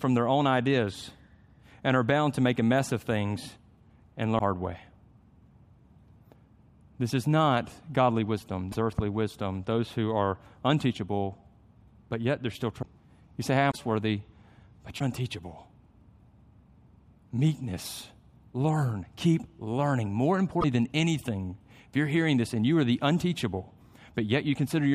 from their own ideas and are bound to make a mess of things and learn hard way. This is not godly wisdom. earthly wisdom. Those who are unteachable, but yet they're still You say, hey, I'm trustworthy, but unteachable. Meekness. Learn. Keep learning. More importantly than anything, if you're hearing this and you are the unteachable, but yet you consider